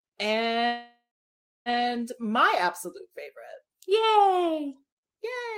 And my absolute favorite. Yay! Yay!